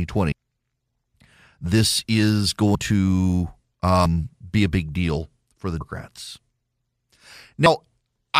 2020. This is going to um, be a big deal for the Democrats. Now,